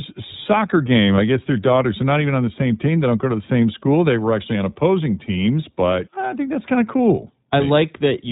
soccer game. I guess their daughters are not even on the same team. They don't go to the same school. They were actually on opposing teams, but I think that's kind of cool. I like that you